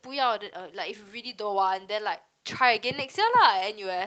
不要 then uh like if you really don't want then like try again next year lah n_u_s